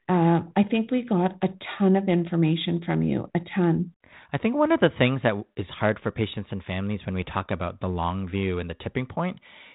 uh, I think we got a ton of information from you, a ton. I think one of the things that is hard for patients and families when we talk about the long view and the tipping point